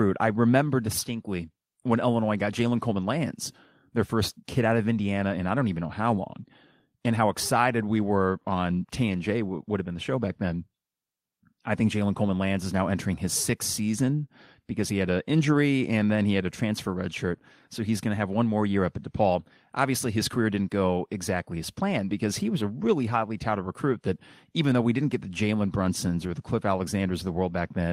I remember distinctly when Illinois got Jalen Coleman Lands, their first kid out of Indiana, and I don't even know how long, and how excited we were on T and J would have been the show back then I think Jalen Coleman Lands is now entering his sixth season because he had an injury and then he had a transfer redshirt. So he's going to have one more year up at DePaul. Obviously, his career didn't go exactly as planned because he was a really highly touted recruit that even though we didn't get the Jalen Brunsons or the Cliff Alexanders of the world back then,